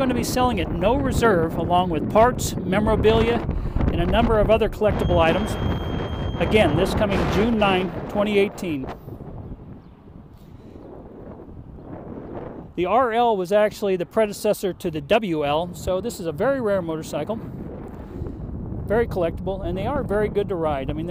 going to be selling at no reserve, along with parts, memorabilia, and a number of other collectible items. Again, this coming June 9, 2018. The RL was actually the predecessor to the WL, so this is a very rare motorcycle, very collectible, and they are very good to ride. I mean,